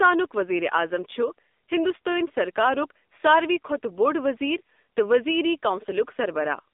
ؤزیٖرِ اَعظَم چھُ ہِندوستٲنؠ سَرکارُک ساروٕے کھۄتہٕ بۆڈ ؤزیٖر تہٕ ؤزیٖری کَونٛسِلُک سَربَراہ۔